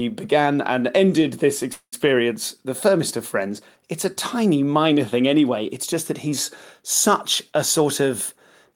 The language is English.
began and ended this experience the firmest of friends. It's a tiny, minor thing anyway. It's just that he's such a sort of.